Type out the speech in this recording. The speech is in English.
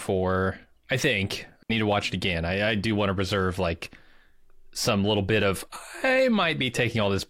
for. I think need to watch it again. I, I do want to reserve like some little bit of I might be taking all this